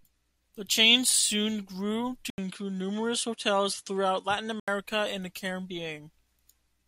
The chain soon grew to include numerous hotels throughout Latin America and the Caribbean.